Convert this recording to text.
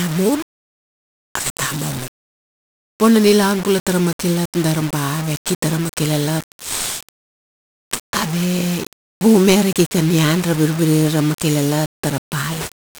namur aveta momo. Bona nilaun bula tara makilalat dar ba ave ki tara makilalat, ave vaume ra ikika nian ra virviri ra makilalat tara pal,